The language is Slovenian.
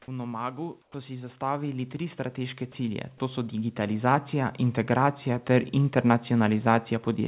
V Nomagu so si zastavili tri strateške cilje, to so digitalizacija, integracija ter internacionalizacija